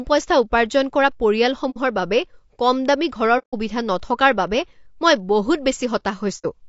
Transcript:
পইচা উৰ্পাজন কৰা পৰিয়ালসমূহৰ বাবে কমদামী ঘৰৰ সুবিধা নথকাৰ বাবে মই বহুত বেছি হতাশ হৈছোঁ।